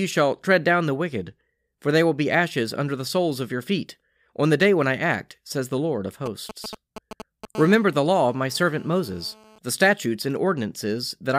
you shall tread down the wicked, for they will be ashes under the soles of your feet, on the day when I act, says the Lord of hosts. Remember the law of my servant Moses, the statutes and ordinances that